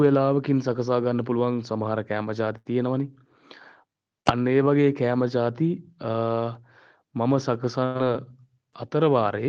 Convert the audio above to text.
වෙලාවකින් සකසා ගන්න පුළුවන් සමහර කෑම ජාති තියෙනවනේ. අන්න ඒ වගේ කෑම ජාති මම සකසන්න අතර වාරයේ